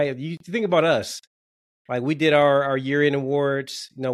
you think about us. Like we did our our year in awards. You know,